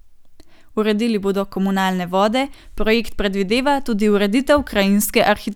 Uredili bodo komunalne vode, projekt predvideva tudi ureditev krajinske